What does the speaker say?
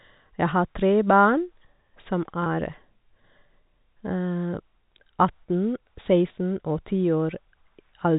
Jeg har tre barn, som er atten, seksten og ti år